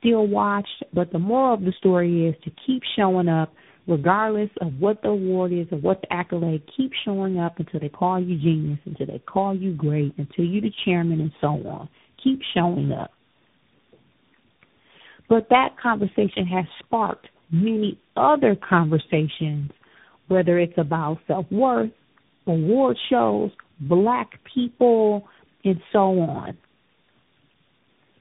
still watched. But the moral of the story is to keep showing up regardless of what the award is or what the accolade. Keep showing up until they call you genius, until they call you great, until you the chairman, and so on keep showing up. But that conversation has sparked many other conversations, whether it's about self worth, award shows, black people, and so on.